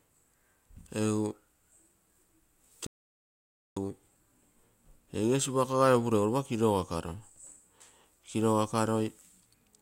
egu tee egu eegee spak gai upuro egu lopa kirogakaro,